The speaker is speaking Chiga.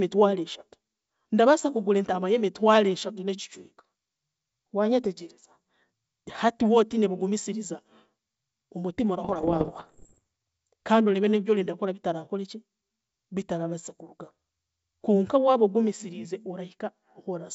yemitwaro eshatu, ndabaaskugura entaama y'emitwaro eshatu n'ekicweka, waanyetegyereza, hati wootiine bugumisiriza, omutima orahura waaruha kandi oreebe n'ebyorenda kukora bitaraakoreki, bitaraabaase kurugamu, konka waaba ogumisiriize, orahika ahoraza.